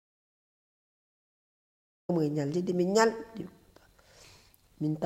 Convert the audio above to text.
mwi nyal shi, na nanshị